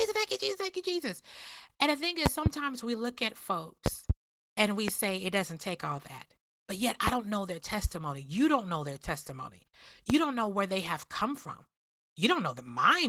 Jesus, thank you, Jesus, thank you, Jesus. And the thing is, sometimes we look at folks and we say, It doesn't take all that. But yet, I don't know their testimony. You don't know their testimony. You don't know where they have come from. You don't know the mind